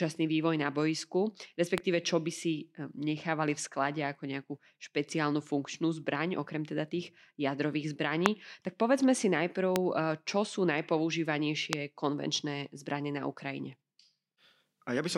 vývoj na boisku, respektíve čo by si hm, nechávali v sklade ako nejakú špeciálnu funkčnú zbraň, okrem teda tých jadrových zbraní. Tak povedzme si najprv, hm, čo sú najpoužívanejšie konvenčné zbranie na Ukrajine. A ja by som